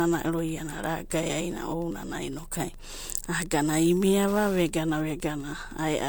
unanai ana ero aragai'ainia ounana gana iniava egana egana aeadi